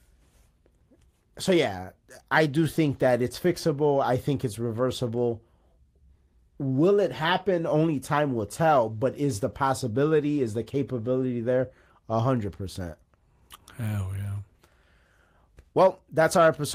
So yeah, I do think that it's fixable. I think it's reversible. Will it happen? Only time will tell. But is the possibility, is the capability there? A hundred percent. Hell yeah. Well, that's our episode